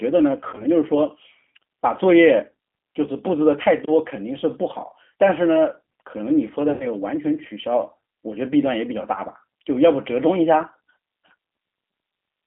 觉得呢，可能就是说把作业就是布置的太多肯定是不好，但是呢，可能你说的那个完全取消，我觉得弊端也比较大吧。就要不折中一下？